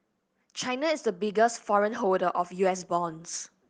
China is the biggest foreign holder of U S bonds